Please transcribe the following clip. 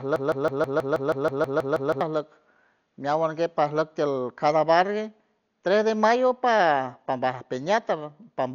ajluck ajluck meawan guey pajluck tiel cada barr guej tres de mayo pa- pambaj piñata pajmum